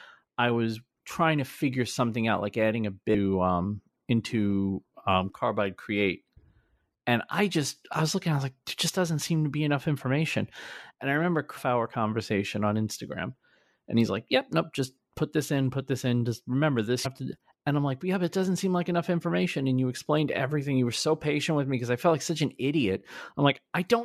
I was trying to figure something out, like adding a bit into um, into um, Carbide Create. And I just, I was looking, I was like, it just doesn't seem to be enough information. And I remember Chris hour conversation on Instagram. And he's like, yep, nope, just put this in, put this in. Just remember this. have to. And I'm like, yeah, but it doesn't seem like enough information. And you explained everything. You were so patient with me because I felt like such an idiot. I'm like, I don't